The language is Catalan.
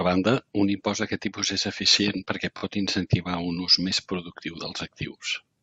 banda, un impost d'aquest tipus és eficient perquè pot incentivar un ús més productiu dels actius.